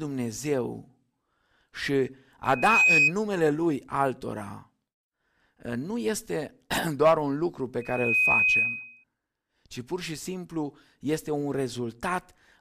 Dumnezeu și a da în numele lui altora uh, nu este doar un lucru pe care îl facem, ci pur și simplu este un rezultat